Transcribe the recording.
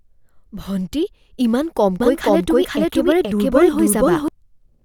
ভণ্টি, ইমান কমকৈ খালে তুমি একেবাৰে দুৰ্বল হৈ যাবা।